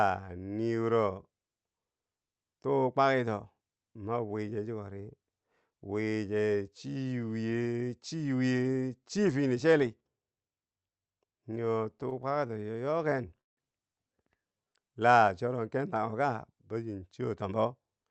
nii wuro tuu kwaki, to mob wiche chikori wiche chi wiye chiwiye chi fini cheli, niiwo tuu kwaki to chwo yoken, la choro kentanghu ka, bo chin choo tombo,